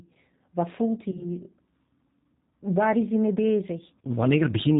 Wat voelt hij? Waar is hij mee bezig? Wanneer begin